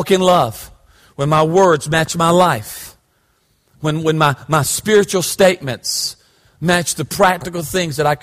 in love, when my words match my life, when, when my, my spiritual statements match the practical things that I